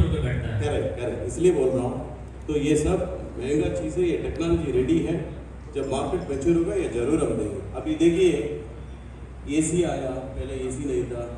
पे बैठता है करेक्ट करेक्ट इसलिए बोल रहा हूँ तो ये सब महंगा चीज़ है ये टेक्नोलॉजी रेडी है जब मार्केट मेच्योर होगा ये जरूर हम देंगे अभी देखिए ए आया पहले ए नहीं था